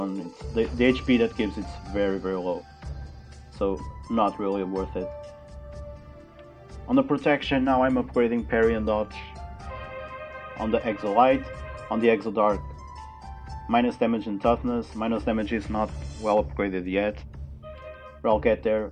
one. It's the, the HP that gives it's very very low, so not really worth it. On the protection now I'm upgrading parry and dodge. On the Exolite, on the Exodark, minus damage and toughness, minus damage is not well upgraded yet, but I'll get there.